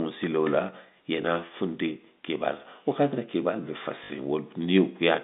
siloo la. i ye naa funti keebaalu kaŋ. Wo ka a tara keebaalu be fasiriŋolu nio kuyaata,